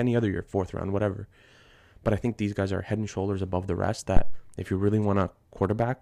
any other year, fourth round, whatever. But I think these guys are head and shoulders above the rest that if you really want a quarterback